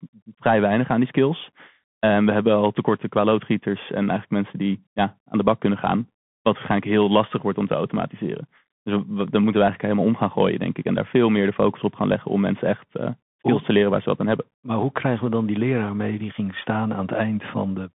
vrij weinig aan die skills. En we hebben al tekorten qua loodgieters en eigenlijk mensen die ja, aan de bak kunnen gaan. Wat waarschijnlijk heel lastig wordt om te automatiseren. Dus dan moeten we eigenlijk helemaal om gaan gooien, denk ik. En daar veel meer de focus op gaan leggen om mensen echt eh, skills te leren waar ze wat aan hebben. Maar hoe krijgen we dan die leraar mee die ging staan aan het eind van de